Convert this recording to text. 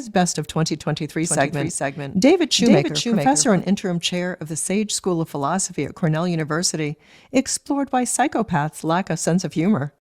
Best of 2023 segment, David Shoemaker, professor and interim chair of the Sage School of Philosophy at Cornell University, explored why psychopaths lack a sense of humor.